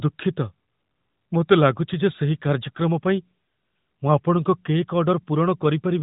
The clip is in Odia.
ଦୁଃଖିତ, ମୋତେ ଲାଗୁଛି ଯେ ସେହି କାର୍ଯ୍ୟକ୍ରମ ପାଇଁ ମୁଁ ଆପଣଙ୍କ କେକ୍ ଅର୍ଡର ପୂରଣ କରିପାରିବି